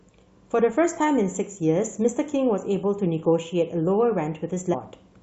for the first time in six years Mister King was able to negotiate a lower rent with his landlord